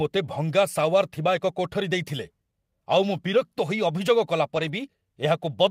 ମୋତେ ଭଙ୍ଗା ଶାୱାର ଥିବା ଏକ କୋଠରୀ ଦେଇଥିଲେ, ଆଉ ମୁଁ ବିରକ୍ତ ହୋଇ ଅଭିଯୋଗ କଲାପରେ ବି ଏହାକୁ